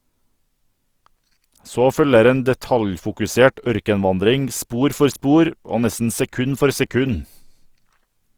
Så følger en detaljfokusert ørkenvandring spor for spor, og nesten sekund for sekund.